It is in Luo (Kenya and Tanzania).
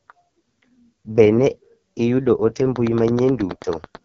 Be ne iyudo ote mbui manyien duto?